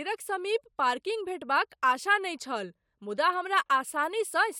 समीप पार्किंग भेंटबाक आशा नहि छल मुदा हमरा आसानीसँ